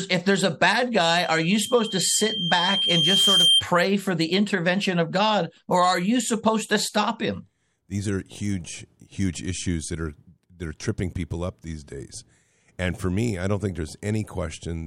if there's a bad guy, are you supposed to sit back and just sort of pray for the intervention of God, or are you supposed to stop him? These are huge, huge issues that are that are tripping people up these days. And for me, I don't think there's any question